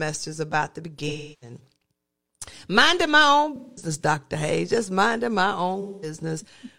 semester's about to begin, Minding my own business, Dr. Hayes, just minding my own business,